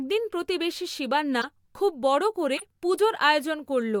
একদিন প্রতিবেশী শিবান্না খুব বড় করে পুজোর আয়োজন করল।